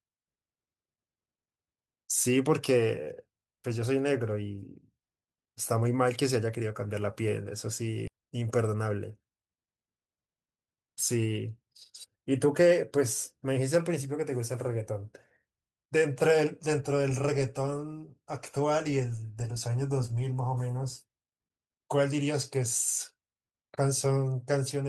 Sí, porque pues yo soy negro y está muy mal que se haya querido cambiar la piel. Eso sí, imperdonable. Sí. Y tú que, pues, me dijiste al principio que te gusta el reggaetón. Dentro del, dentro del reggaetón actual y el de los años 2000 más o menos, ¿cuál dirías que es canción, canciones